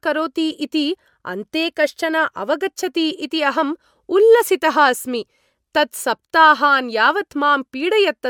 करोति इति अन्ते कश्चन अवगच्छति इति अहं उल्लसितः अस्मि। तत् सप्ताहान् यावत् मां पीडयत्